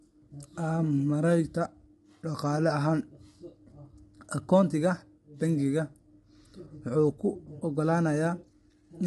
maaraynta dhaqaale ahaan. Akoontiga bangiga wuxuu kuu oggolaanayaa